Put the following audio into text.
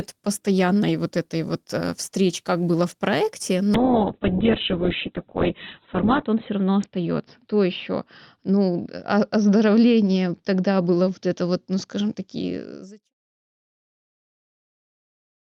постоянной вот этой вот э, встреч, как было в проекте, но поддерживающий такой такой формат, он все равно остается. То еще, ну, оздоровление тогда было вот это вот, ну, скажем, такие зачаточки, да, там, как сейчас